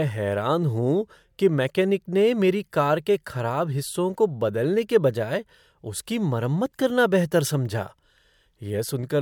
हैरान हूँ कि मैकेनिक ने मेरी कार के खराब हिस्सों को बदलने के बजाय उसकी मरम्मत करना बेहतर समझा। यह सुनकर